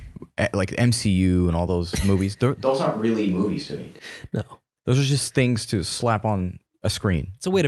eh, like MCU and all those movies. those aren't really movies to me. No, those are just things to slap on a screen. It's a way to